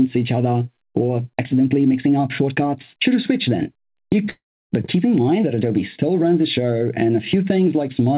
into each other, or accidentally mixing up shortcuts. Should have switched then. You but keep in mind that Adobe still runs the show and a few things like smart